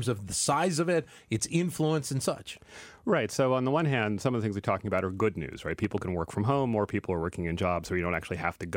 of the size of it, its influence, and such. Right. So, on the one hand, some of the things we're talking about are good news, right? People can work from home, more people are working in jobs where you don't actually have to